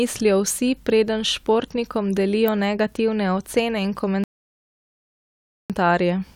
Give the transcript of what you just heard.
pomislijo vsi, preden športnikom delijo negativne ocene in komentarje.